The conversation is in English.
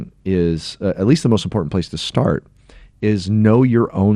is uh, at least the most important place to start is know your own